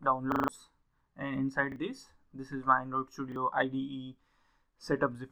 downloads and inside this this is my android studio ide setup zip